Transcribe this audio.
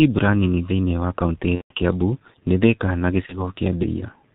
cia mbura nini thĩiniĩ wa kaunitĩ Kĩambu nĩ Thĩka na gĩcigo kĩa Ndeiya.